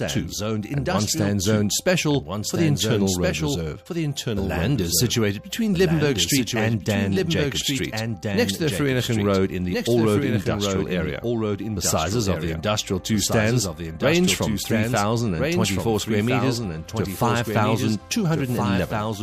stands zoned Industrial 2 and one stand zoned Special for the Internal Road Reserve. The land is situated between Libbenberg Street and Dan Jacob Street, next to the Vereeniging Road in the Alrode Industrial Area. The sizes of the Industrial 2 stands range from 3,024 square meters to